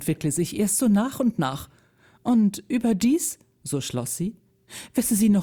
entwickle sich erst so nach und nach. Und überdies, so schloss sie, wisse sie noch